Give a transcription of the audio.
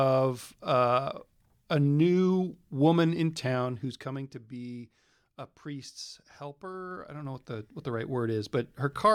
of uh, a new woman in town who's coming to be a priest's helper. I don't know what the what the right word is, but her car